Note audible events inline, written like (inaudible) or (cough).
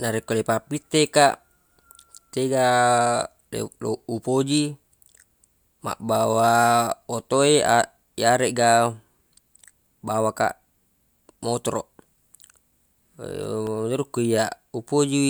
Narekko ripappitte kaq tega le- lo- upoji mabbawa (hesitation) otoe yaregga bawa kaq motoroq (hesitation) menurukku iyyaq upoji wi